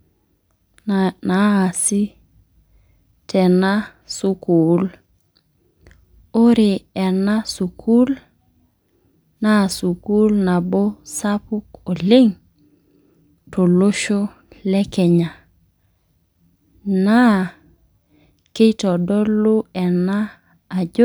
naasi tena sukuul. Ore ena sukuul, naa sukuul nabo sapuk oleng, tolosho le Kenya. Naa, keitodolu ena ajo,